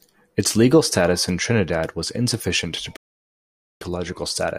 Its legal status in Trinidad was insufficient to ecological status.